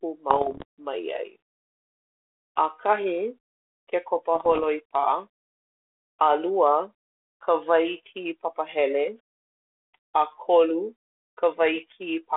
kūmau mai ai. ʻAkahi, ke kopa holoi pā. ʻAlua, ka wai kī papahele. ʻAkolu, ka wai kī